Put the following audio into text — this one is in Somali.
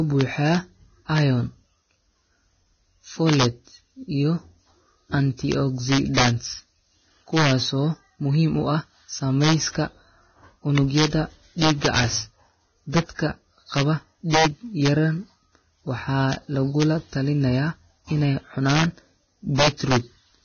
buuxaa iron, folate, iyo antioxidants kuwaasoo muhiim u ah samayska unugyada dhiigga cas. Dadka qaba dhiig-yara waxaa lagula talinayaa inay cunaan Beetroot